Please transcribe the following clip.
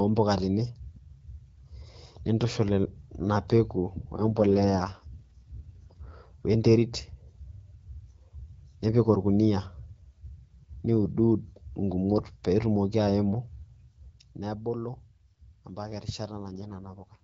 ompuka teine pause intushul iina peku wembolea wenterit, nipik orkuniyia niuduud igumot peyie etumoki aimu nebulu mpaka erishata nanyae nena puuka.